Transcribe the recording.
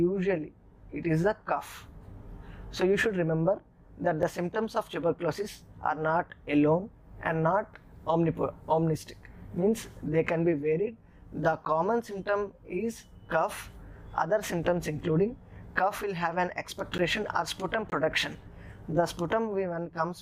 usually it is the cough. So you should remember that the symptoms of tuberculosis are not alone and not omnistic means they can be varied. The common symptom is cough, other symptoms including cough will have an expectoration or sputum production. The sputum when comes